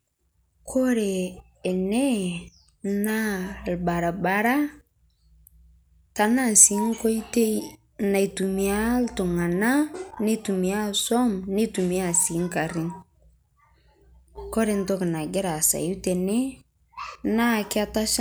Kore ene naa lbarabara tana sii nkotei naitumia ltung'ana netumia soum netumia sii nkaarin. Kore ntokii nagiraa aasayu tene naa ketashaa